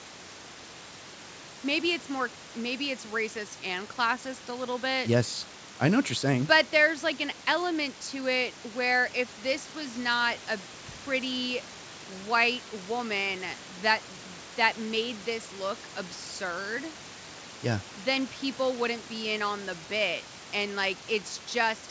maybe it's more, maybe it's racist and classist a little bit. Yes. I know what you're saying. But there's like an element to it where if this was not a pretty white woman that that made this look absurd, yeah. Then people wouldn't be in on the bit and like it's just